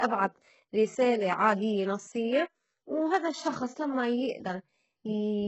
أبعت رسالة عاديّة نصيّة وهيدا الشّخص لمّا يئدر ي-